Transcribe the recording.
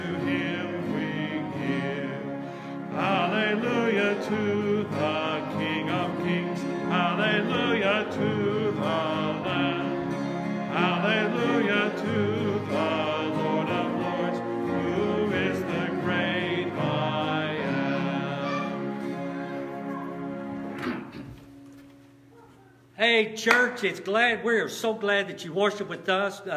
church glad. We are so glad that you worship with us, a